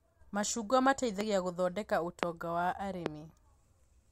Macungwa mateithagia gũthondeka ũtonga wa arĩmi